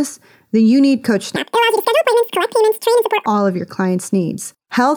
then you need coachsnap it allows you to schedule appointments collect payments train and support all of your clients needs health